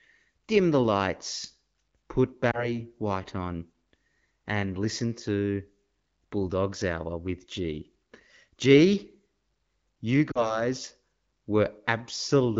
Dim the lights put Barry White on and listen to Bulldogs Hour with G. G, you guys were absolutely